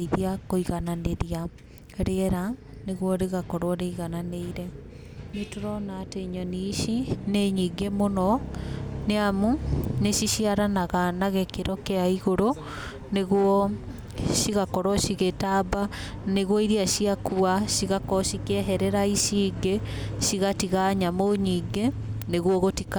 kũigananĩrĩa rĩera nĩgũo rĩgakorwo rĩigananĩire. Nĩ tũrona atĩ nyoni ici nĩ nyingĩ mũno nĩ amũ, nĩ ciciaranaga na gĩkĩro kĩa igũrũ nĩgũo cĩgakorwo cĩgĩtamba nĩgũo irĩa cia kua cĩgakorwo cĩkĩeherera ici ingĩ cigatiga nyamũ nyingĩ nĩgũo